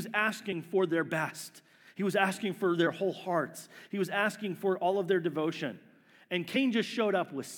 asking for their best. He was asking for their whole hearts. He was asking for all of their devotion. And Cain just showed up with